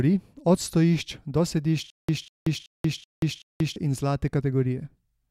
od stojišč do sedišč, in zlate kategorije.